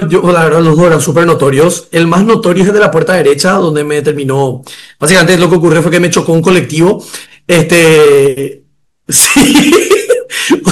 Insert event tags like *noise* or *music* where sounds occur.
yo, la verdad, los dos eran súper notorios. El más notorio es el de la puerta derecha, donde me terminó. Básicamente, lo que ocurrió fue que me chocó un colectivo. Este. Sí. *laughs* O